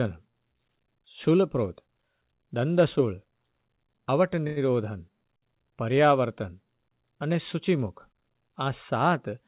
શૂલપ્રોત દંદશૂળ અવટ નિરોધન પર્યાવર્તન અને સૂચિમુખ આ સાત